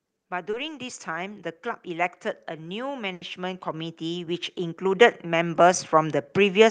but during this time the club elected a new management committee which included members from the previous